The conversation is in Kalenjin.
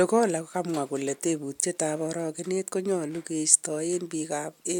Lugola kokamwa kole teputiet ap aragenet konyalu kista en pik ap